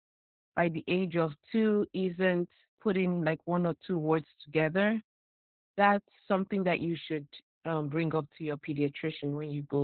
by the age of two isn't putting like one or two words together, that's something that you should um, bring up to your pediatrician when you go